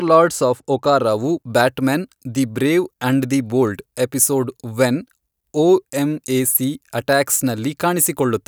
Warlords of ಒಕಾರಾವು Batman : the brave and the bold episode when O M A C attacks ನಲ್ಲಿ ಕಾಣಿಸಿಕೊಳ್ಳುತ್ತದೆ.